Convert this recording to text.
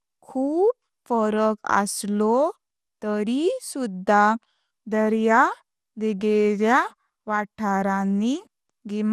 खूप फरक असलो तरी सुद्धा दर्या देगल्या वाथाऱणी